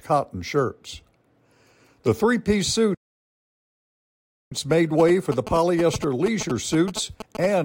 cotton shirts. The three piece suits made way for the polyester leisure suits and